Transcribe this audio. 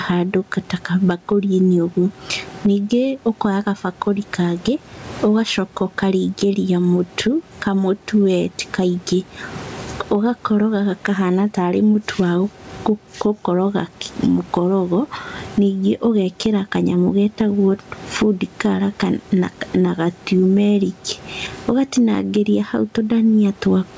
handũ ta kambakũri-inĩ ũguo. Ningĩ ũkoya gabakũri kangĩ ũgacoka ũkaringĩria mũtu, kamũtu wee ti kaingĩ, ũgakoroga gakahana tarĩ mũtu wa gũkoroga mũkorogo. Ningĩ ũgekĩra kanyamũ getagwo food color kana na ga tumeric i, ũgatinangĩria hau tũdania twaku